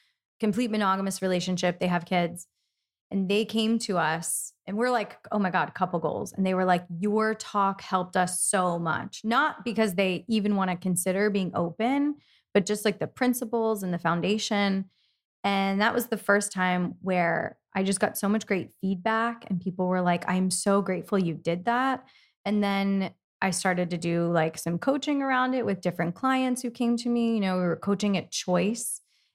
complete monogamous relationship. They have kids. And they came to us and we're like, oh my God, couple goals. And they were like, your talk helped us so much. Not because they even want to consider being open, but just like the principles and the foundation. And that was the first time where I just got so much great feedback. And people were like, I'm so grateful you did that. And then I started to do like some coaching around it with different clients who came to me. You know, we were coaching at Choice.